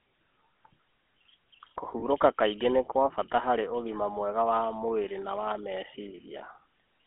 Kũhurũka kaingĩ nĩ kwa bata harĩ ũgima mwega wa mwĩrĩ na wa meciria.